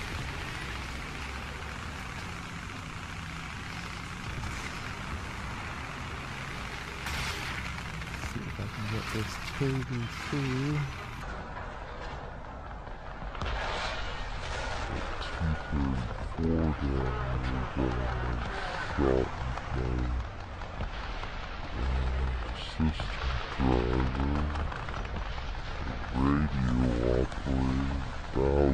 Let's see if I can get this KV2. That T-34 down there got my shot with my uh, system driver radio operator, bow